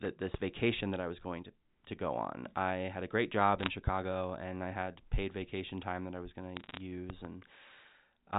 th- this vacation that I was going to to go on. I had a great job in Chicago and I had paid vacation time that I was going to use and